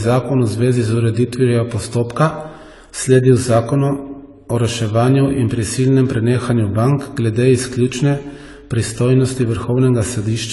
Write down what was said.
zakon v zvezi z ureditvijo postopka sledil zakonu o reševanju in prisilnem prenehanju bank glede izključne pristojnosti vrhovnega sodišča